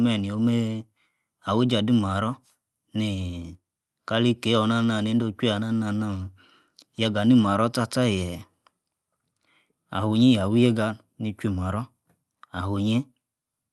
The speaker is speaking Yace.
meh nio-mi aweijei ah-di maror. niii, kali kieiyi ona nam mehnei-endo chwueiyi ah nah-nah nah meh yah-ga nimaror tcha-tcha yeeeh, afu-inyi yah wieigah, ni-chwuiyi maror, afu-inyi